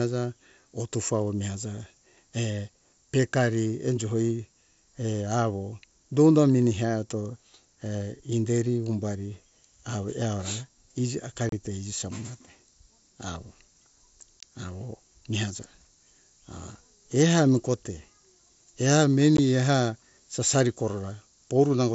mehaza otofu awo mehaza err pekari enjo hoi err awo donda meni heato err inderi umbari awo eora iji akari bei sokoate awo awo mihaza ah ehami kote eha meni eha sosari korora poru nango